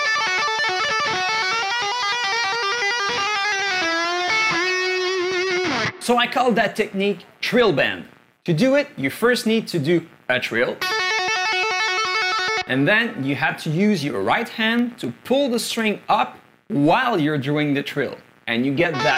So I call that technique trill bend. To do it, you first need to do a trill. And then you have to use your right hand to pull the string up while you're doing the trill. And you get that